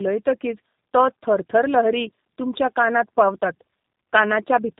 उलयतकीच तो थरथरलहरी तुमच्या कानांत पावतात, कानाच्या